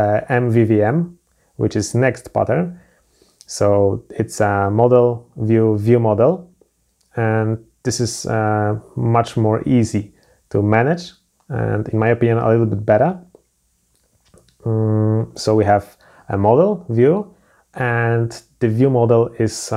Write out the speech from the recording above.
a MVVM, which is next pattern. So it's a model view view model. And this is uh, much more easy to manage and in my opinion, a little bit better. Um, so we have a model view, and the view model is